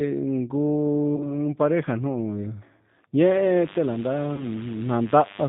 ngu pareja nun ngue ñee kenranta